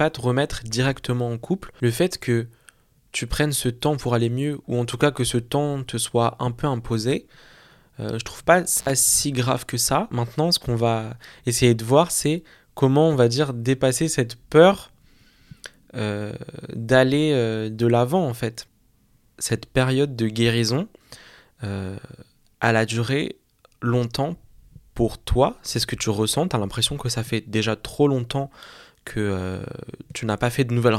te remettre directement en couple. Le fait que tu prennes ce temps pour aller mieux, ou en tout cas que ce temps te soit un peu imposé, euh, je trouve pas ça si grave que ça. Maintenant, ce qu'on va essayer de voir, c'est comment on va dire dépasser cette peur euh, d'aller euh, de l'avant en fait. Cette période de guérison, euh, elle a duré longtemps pour toi, c'est ce que tu ressens, tu as l'impression que ça fait déjà trop longtemps que euh, tu n'as pas fait de nouvelles